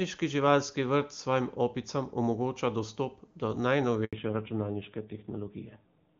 Ameriški živalski vrt svojim opicam omogoča dostop do najnovejše računalniške tehnologije.